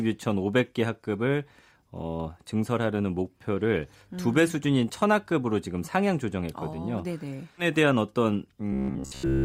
유치원 500개 학급을 어, 증설하려는 목표를 음. 두배 수준인 천하급으로 지금 상향 조정했거든요. 어, 그러니까 대한 어떤 음, 신뢰가